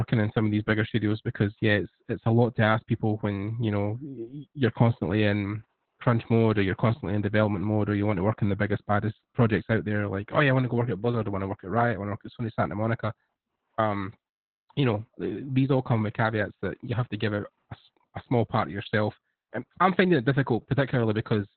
working in some of these bigger studios because yeah, it's it's a lot to ask people when you know you're constantly in crunch mode or you're constantly in development mode or you want to work on the biggest baddest projects out there. Like, oh yeah, I want to go work at Blizzard, I want to work at Riot, I want to work at Sony Santa Monica. Um, you know, uh, these all come with caveats that you have to give a, a small part of yourself. I'm finding it difficult, particularly because